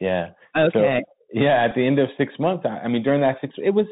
yeah. Okay. So yeah at the end of six months I, I, mean during that six it was an